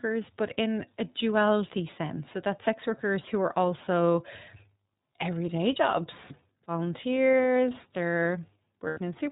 workers, but in a duality sense. So that sex workers who are also everyday jobs, volunteers, they're working in